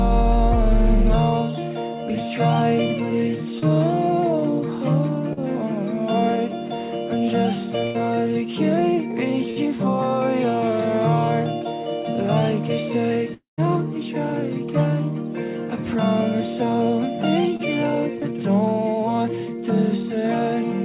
anyone else We've tried but it's so hard I'm just another kid reaching for your arms Like I said, can we try again? I promise I'll make it up, I don't want to say